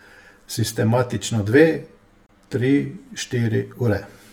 Sistematično dve, tri, štiri ure.